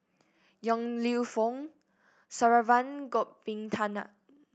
Yong Lew Foong Saravanan